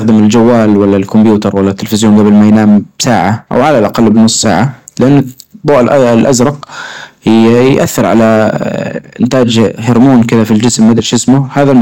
الجوال ولا الكمبيوتر ولا التلفزيون جبل ما ينام بساعة أو على الاقل بنص ساعة لأن الضوء الأزرق يأثر على إنتاج هرمون كذا في الجسم ما ادري شسمه هذا